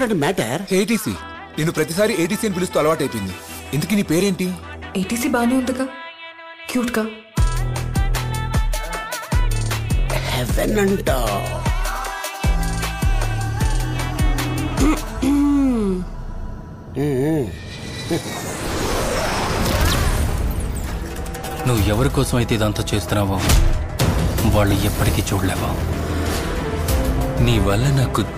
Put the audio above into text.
Matter ATC నేను ప్రతిసారి ATC అని పిలుస్తూ అలవాటైపోయింది ఇంతకీ నీ పేరేంటి ఏటీసీ బాగానే ఉందిగా క్యూట్గా హెవెన్ అంట Mm-hmm. నువ్వు ఎవరి కోసం అయితే ఇదంతా చేస్తున్నావో వాళ్ళని ఎప్పటికీ చూడలేవా నీ వల్ల నాకు